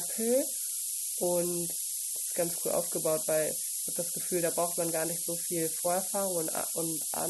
Apple und das ist ganz cool aufgebaut, weil ich habe das Gefühl, da braucht man gar nicht so viel Vorerfahrung und, Ah- und Ahnung,